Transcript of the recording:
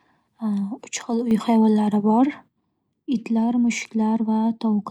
uch xil uy hayvonlari bor: itlar, mushuklar va